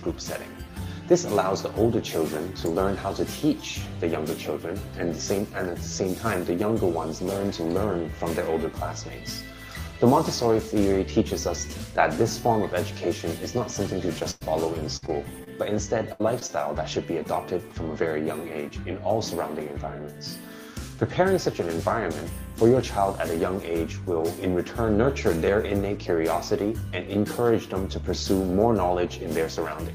group setting. This allows the older children to learn how to teach the younger children, and, the same, and at the same time, the younger ones learn to learn from their older classmates. The Montessori theory teaches us that this form of education is not something to just follow in school, but instead a lifestyle that should be adopted from a very young age in all surrounding environments. Preparing such an environment for your child at a young age will in return nurture their innate curiosity and encourage them to pursue more knowledge in their surroundings,